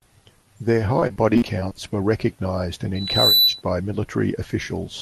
Their high bodycounts were recognized and encouraged by military officials.